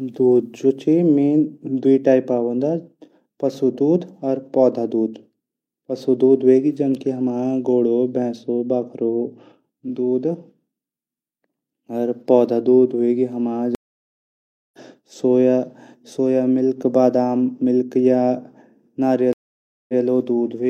दूध जू छन दुई टाइप हूंदा पशु दूध। पौधो दूध। पशु दूध वेगे जन हमरू गौड भैंसो बखरो दूध। और पौधों। दूध ह्वगे हमर सोयाबीन मिल्क बादाम मिल्क नारियल। बेलो दूध